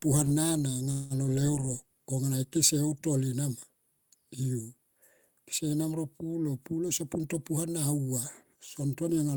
puana na aunga lo leuro konga na kese utol ena ma lu. kesen namro pulo. pulo sompu ton puana au va son toni